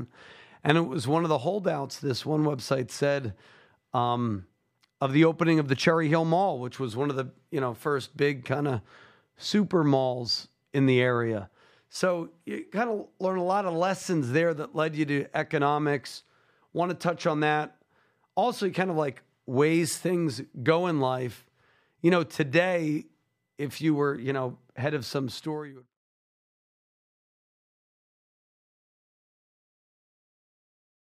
And it was one of the holdouts. This one website said um, of the opening of the Cherry Hill Mall, which was one of the, you know, first big kind of super malls in the area. So you kind of learn a lot of lessons there that led you to economics, want to touch on that. Also, kind of like ways things go in life. You know, today, if you were, you know, head of some store, you would probably try to flip it or have a private equity fund take you over. And you couldn't